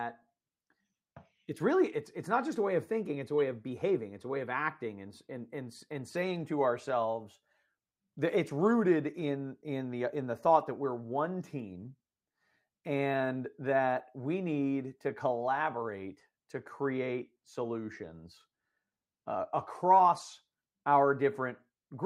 It's really it's it's not just a way of thinking; it's a way of behaving. It's a way of acting and and and, and saying to ourselves that it's rooted in in the in the thought that we're one team and that we need to collaborate to create solutions uh, across our different